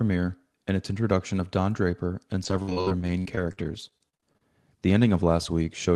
premiere and its introduction of Don Draper and several other main characters. The ending of last week showed